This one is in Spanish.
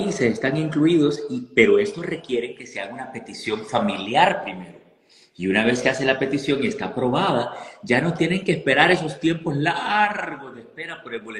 países están incluidos, pero esto requiere que se haga una petición familiar primero. Y una vez que hace la petición y está aprobada, ya no tienen que esperar esos tiempos largos de espera por el